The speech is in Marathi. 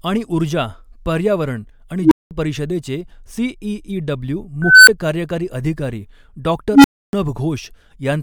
आणि ऊर्जा, पर्यावरण आणि परिषदेचे सीइइडब्लू कार्यकारी अधिकारी डॉ अरुनभ घोष